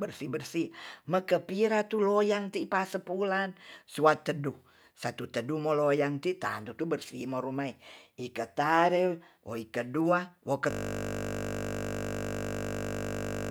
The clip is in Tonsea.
bersih bersih meke piratu loyang ti pasepulan suateduh satu teduh moloyang ti tadudu berseih moromai ikatare woi ika dua woketedu